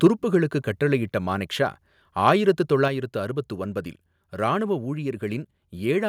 துருப்புக்களுக்கு கட்டளையிட்ட மானெக்ஷா ஆயிரத்து தொள்ளாயிரத்து அறுபத்து ஒன்பதில் இராணுவ ஊழியர்களின்